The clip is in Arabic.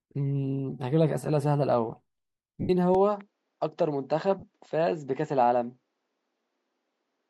امم هجيب لك أسئلة سهلة الأول مين هو أكتر منتخب فاز بكأس العالم